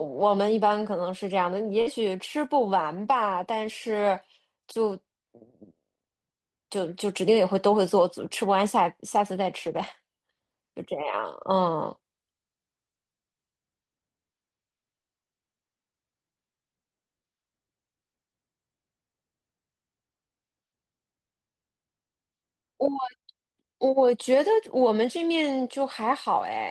我们一般可能是这样的，也许吃不完吧，但是就就指定也会都会做，吃不完下下次再吃呗，就这样。嗯，我我觉得我们这面就还好哎，